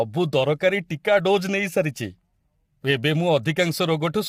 ସବୁ ଦରକାରୀ ଟିକା ଡୋଜ୍ ନେଇସାରିଚି । ଏବେ ମୁଁ ଅଧିକାଂଶ ରୋଗଠୁ